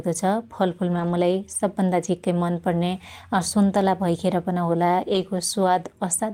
छ । फलफुलमा मुलाई सब भन्दा झिक्कै मन पण्न्या असुन्तला भैखेर पन होला यैको स्वाद असाध्यै